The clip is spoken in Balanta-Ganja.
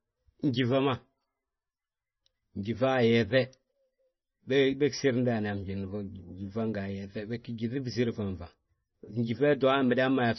njífa ma, njífa, ayeŧe, bége bég siri ndaani a fnjiŋni fommu, njífa nga ayeŧi bisiri fanfaŋ. Njífa he han bidan ma yaa